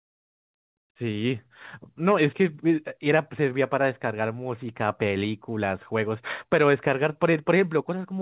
Sí, no, es que eh, era, servía para descargar música, películas, juegos, pero descargar, por, e- por ejemplo, cosas como